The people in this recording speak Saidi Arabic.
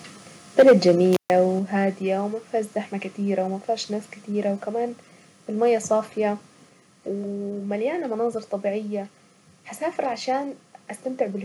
الميك اب احب اعمل مكياج كده اجيب اخواتي واقعدهم اخواتي البنات وافضل ارسم في عينيهم وافضل اعمل لهم مكياج كتير وافضل احط لهم في الالوان